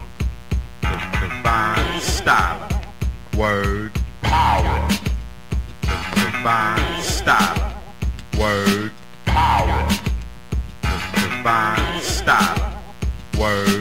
The Divine Styler, word power. The Divine Styler, word power. The Divine Styler, word